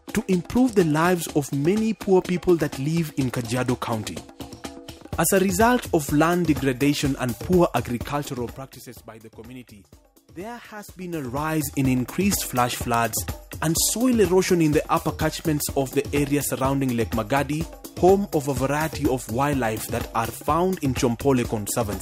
to improve the lives of many poor people that live in Kajiado County. As a result of land degradation and poor agricultural practices by the community, there has been a rise in increased flash floods and soil erosion in the upper catchments of the area surrounding Lake Magadi, home of a variety of wildlife that are found in Shompole conservancies.